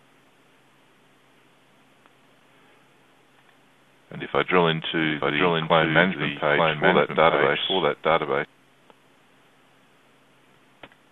And if I drill into the clone management page for that database,